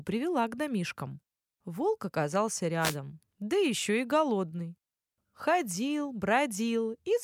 привела к домишкам. Волк оказался рядом, да еще и голодный. Ходил, бродил и